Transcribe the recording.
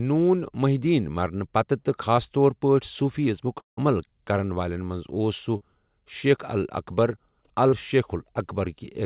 ن محی الدین مرنہٕ پتہٕ تہٕ خاص طور پٲٹھ صوفی ازمک عمل کرن والن مَنٛز اوس سُہ شیخ ال اکبر الشیخ الأكبر کہٕ